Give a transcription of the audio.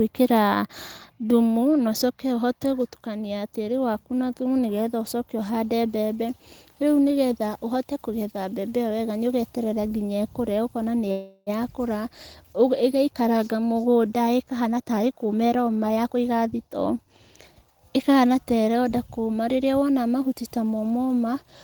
gwĩkĩra thumu, nocoko ũhote gũtukania tĩri waku na thumu, nĩgetha ũcoke ũhande mbembe, rĩu nĩ getha ũhote kũgetha mbembe ĩyo wega nĩ ũgeterera nginya ĩkũre, ũkona nĩyakũra, ũ ĩgaikaranga mũgũnda, ĩkahana tarĩ kũũma ĩroma ya kũiga thito, ĩkahana taĩrenda kũũma, rĩrĩa wona mahuti ta momoma,